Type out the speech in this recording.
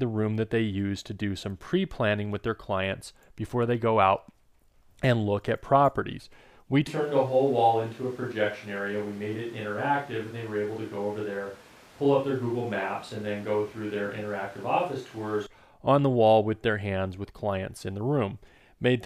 the room that they use to do some pre planning with their clients before they go out and look at properties. We turned a whole wall into a projection area. We made it interactive, and they were able to go over there, pull up their Google Maps, and then go through their interactive office tours on the wall with their hands with clients in the room. Made